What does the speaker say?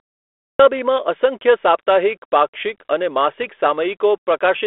પંજાબીમાં અસંખ્ય સાપ્તાહિક, પાક્ષિક અને માસિક સામયિકો પ્રકાશિત